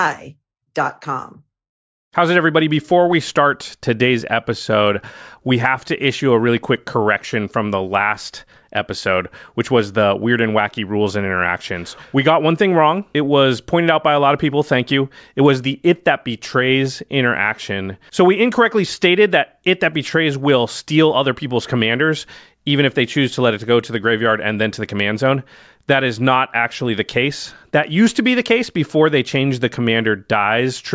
dot com. How's it, everybody? Before we start today's episode, we have to issue a really quick correction from the last – episode, which was the weird and wacky rules and interactions. We got one thing wrong. It was pointed out by a lot of people. Thank you. It was the it that betrays interaction. So we incorrectly stated that it that betrays will steal other people's commanders, even if they choose to let it go to the graveyard and then to the command zone. That is not actually the case. That used to be the case before they changed the commander dies